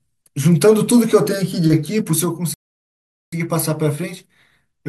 juntando tudo que eu tenho aqui de equipo, se eu conseguir passar para frente, eu